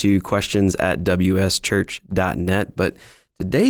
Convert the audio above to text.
to questions at wschurch.net. But today's